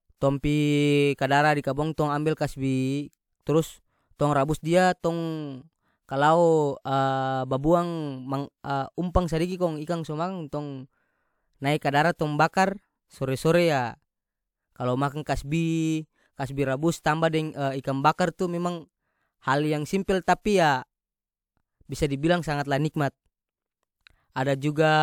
Tong pi kadara di kabong tong ambel kasbi trus tong rabus dia tong kalao babuang mang umpang sadiki kong ikang so makang tong nae kadara tong bakar sore-sore ya kalo makang kasbi- kasbi rabus tamba deng ikang bakar tu memang hal yang simpel tapi ya bisa dibilang sangatlah nikmat ada juga